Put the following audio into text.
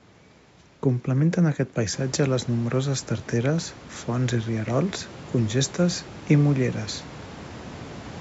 Complementen aquest paisatge les nombroses tarteres, fonts i rierols, congestes i molleres.